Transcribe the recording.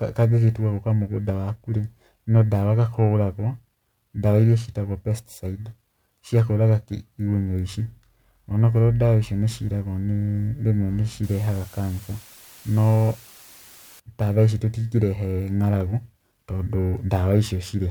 kangĩtua gũũka mũgũnda waku rĩ, no ndawa gahũragwo, ndawa irĩa citagwo pesticides cia kũũraga igunyũ ici. Onakorwo ndawa icio nĩ ciiragwo nĩ rĩmwe nĩ cirehaga cancer, no ta thaa ici tũtingĩrehe ng'aragu, tondũ ndawa icio cirĩ